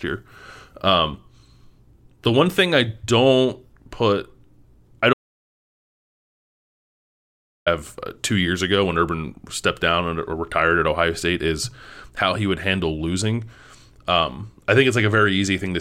year. Um, the one thing I don't put, I have uh, two years ago when Urban stepped down and, or retired at Ohio State is how he would handle losing. Um, I think it's like a very easy thing to